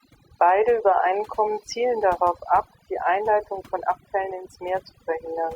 Beide Übereinkommen zielen darauf ab, die Einleitung von Abfällen ins Meer zu verhindern.